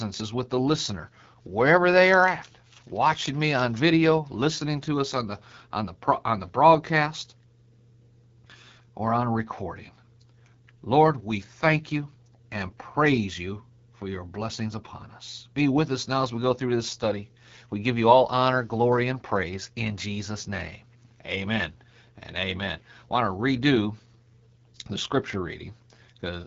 is with the listener, wherever they are at, watching me on video, listening to us on the, on the, pro, on the broadcast, or on recording. Lord, we thank you and praise you for your blessings upon us. Be with us now as we go through this study. We give you all honor, glory, and praise in Jesus' name. Amen and amen. I want to redo the scripture reading because